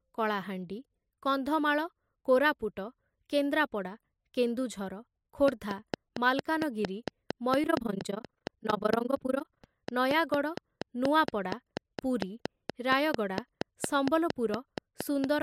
Kalahandi, Kandhamal, Koraput, Kendrapara, Keonjhar, Khordha, Malkangiri, Mayurbhanj, Nabarangpur, Nayagarh, Nuapada, Puri, Rayagada, Sambalpur, Sundargarh,